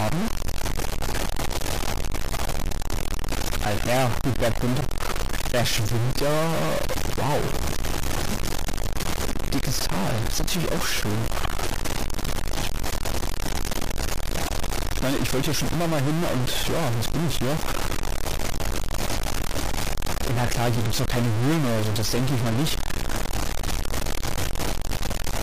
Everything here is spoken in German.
Alter. Ja, gut, Berg runter, Er schwimmt ja... Wow. Dickes Tal. Ist natürlich auch schön. meine, ich wollte hier schon immer mal hin und ja, jetzt bin ich hier. Und na klar, hier gibt es auch keine Höhlen oder so, das denke ich mal nicht.